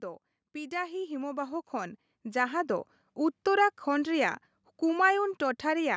ᱫᱚ ᱯᱤᱰᱟᱨᱤ ᱦᱤᱢᱚᱵᱟᱦᱚ ᱠᱷᱚᱱ ᱡᱟᱦᱟᱸ ᱫᱚ ᱩᱛᱛᱚᱨᱟᱠᱷᱚᱱᱰ ᱨᱮᱭᱟᱜ ᱠᱩᱢᱟᱭᱩᱱ ᱴᱚᱴᱷᱟ ᱨᱮᱭᱟᱜ